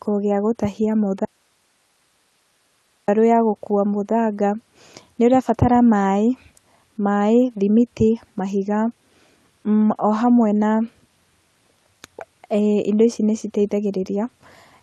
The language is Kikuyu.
gĩa gũtahia mũthanga, barrow ya gũkua mũthanga, nĩ ũrabatara maaĩ, maaĩ ,thimiti , mahiga o hamwe na , ee indo ici nĩ citeithagĩrĩria